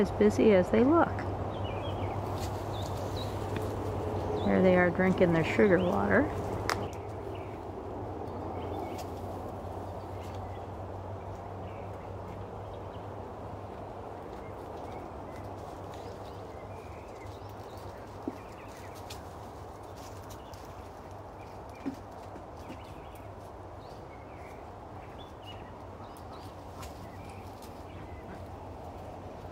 as busy as they look. There they are drinking their sugar water.